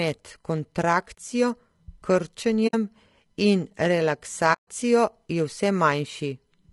med kontrakcijo, krčenjem, in relaksacijo je vse manjši.